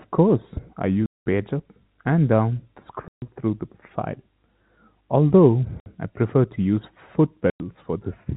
of course I use page up and down to scroll through the file, although I prefer to use foot pedals for this.